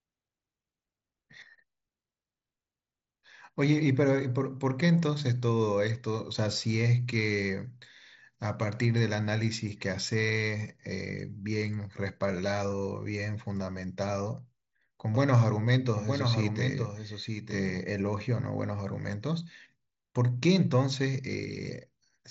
Oye, y pero ¿y por, por qué entonces todo esto? O sea, si es que... A partir del análisis que haces, eh, bien respaldado, bien fundamentado, con buenos argumentos, eso sí, te, te elogio, ¿no? Buenos argumentos. ¿Por qué entonces eh,